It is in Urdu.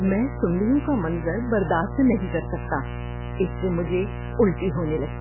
میں سُنڈیوں کا منظر برداشت نہیں کر سکتا، اس سے مجھے الٹی ہونے لگتی